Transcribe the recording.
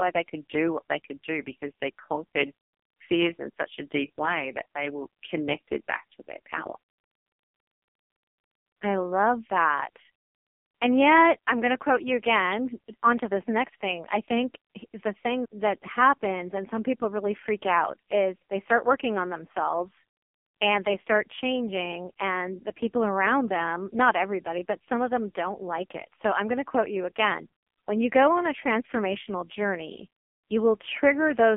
why they could do what they could do because they conquered fears in such a deep way that they were connected back to their power. I love that. And yet, I'm going to quote you again onto this next thing. I think the thing that happens, and some people really freak out, is they start working on themselves and they start changing, and the people around them, not everybody, but some of them don't like it. So I'm going to quote you again. When you go on a transformational journey, you will trigger those